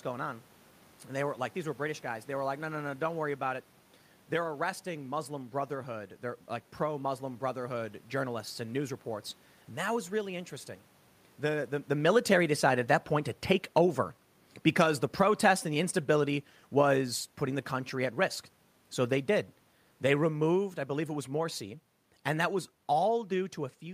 going on. And they were like, these were British guys. They were like, no, no, no, don't worry about it. They're arresting Muslim Brotherhood, they're like pro Muslim Brotherhood journalists and news reports. And that was really interesting. The, the, the military decided at that point to take over because the protest and the instability was putting the country at risk. So they did. They removed, I believe it was Morsi, and that was all due to a few